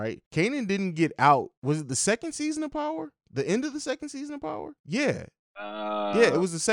right? Kanan didn't get out. Was it the second season of Power? The end of the second season of Power? Yeah. Uh, yeah, it was the